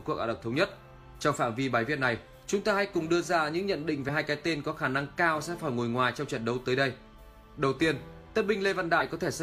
quốc Ả Rập thống nhất. Trong phạm vi bài viết này, chúng ta hãy cùng đưa ra những nhận định hai cái tên có khả năng cao sẽ phải ngồi ngoài trong trận đấu tới đây. Đầu tiên, tân binh Lê Văn Đại có thể sẽ